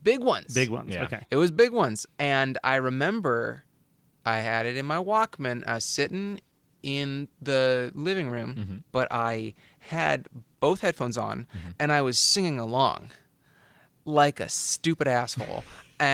Big ones. Big ones. Yeah. Okay. It was big ones. And I remember I had it in my Walkman. I uh, was sitting in the living room, mm-hmm. but I had both headphones on mm-hmm. and I was singing along like a stupid asshole.